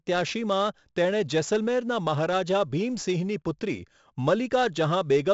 સત્યાશીમાં, તેણે જેસલમેરના મહારાજા ભીમ સિંહની પુત્રી મલિકા જહાં બેગમ